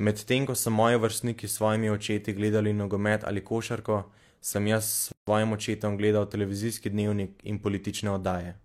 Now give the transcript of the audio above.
Medtem ko so moji vrstniki s svojimi očeti gledali nogomet ali košarko, sem jaz s svojim očetom gledal televizijski dnevnik in politične oddaje.